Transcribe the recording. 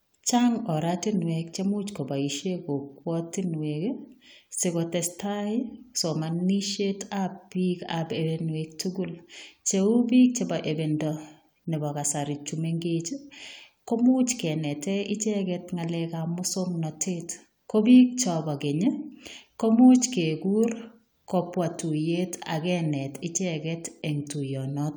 Chang oratinwek chemuch koboisie kokwotinwek ii si kotestai somanisietab piikab ibinwek tugul, cheu piik chebo ibando nebo kasari chu mengech ii, komuch kenete icheket ngakelekab musoknotet. ko piik chobo keny komuch kekur kobwa tuiyet ak kenet icheket eng tuiyonoto.